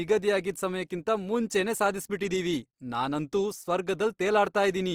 ನಿಗದಿ ಆಗಿದ್ ಸಮಯಕ್ಕಿಂತ ಮುಂಚೆನೇ ಸಾಧ್ಸ್ಬಿಟಿದಿವಿ, ನಾನಂತೂ ಸ್ವರ್ಗ್ದಲ್ ತೇಲಾಡ್ತಾ ಇದೀನಿ.